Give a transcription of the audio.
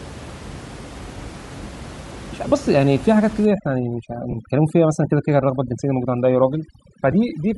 مش ع- بص يعني في حاجات كده احنا يعني مش هنتكلموا فيها مثلا كده كده الرغبه الجنسيه اللي موجوده عند اي راجل فدي دي